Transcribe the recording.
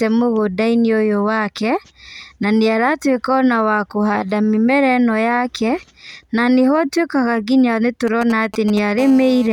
mũgũndainĩ ũyũ wake, na nĩaratuĩka ona wa kũhanda mĩmera ĩno yake, na nĩho ũtuĩkaga nginya nĩtũrona atĩ nĩarĩmĩire,